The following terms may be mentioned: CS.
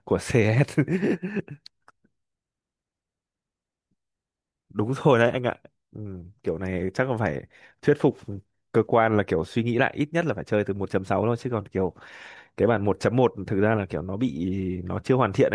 của CS. Đúng rồi đấy anh ạ. Ừ, kiểu này chắc là phải thuyết phục cơ quan là kiểu suy nghĩ lại ít nhất là phải chơi từ một chấm sáu thôi chứ còn kiểu cái bản một chấm một thực ra là kiểu nó bị nó chưa hoàn thiện